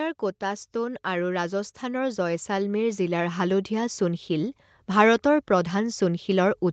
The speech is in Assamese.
কোটাষ্টোন আৰু ৰাজস্থানৰ জয়শালমেৰ জিলাৰ হালধীয়া চূণশিল ভাৰতৰ প্ৰধান চূণশিলৰ